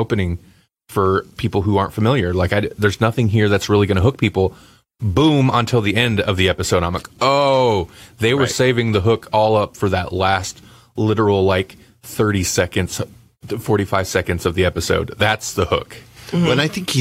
opening for people who aren't familiar like I, there's nothing here that's really going to hook people boom until the end of the episode i'm like oh they were right. saving the hook all up for that last literal like 30 seconds 45 seconds of the episode that's the hook mm-hmm. and i think he's